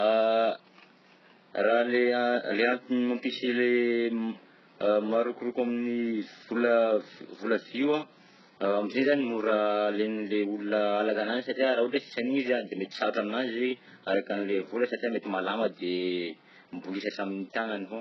Raha le a- le antony mampisy le m- marokoroko amin'ny vola, vola vy io an, amizay zany mora alen'ilay olona alaka ananjy satria raha ohatra hoe sisy an'iny izy an de mety sarotra aminanjy alaka anle vola satria mety malama de mibolisatra amin'ny tagnany foagna.